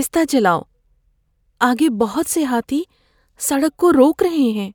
آہستہ چلاؤ۔ آگے بہت سے ہاتھی سڑک کو روک رہے ہیں۔